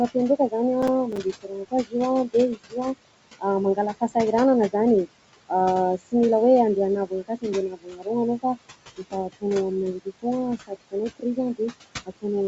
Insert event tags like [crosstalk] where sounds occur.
kafe ndraika zany a: mandeha courant-gna koa izy io a, de izy io a [hesitation] mangala fahasahiranana zany e; [hesitation] sy mila hoe handeha hanavagna akasy handeha hanavagna arogna anao fa efa ataonao aminanjy akeo foagna, asatokanao prizy a de ataonao agnatiny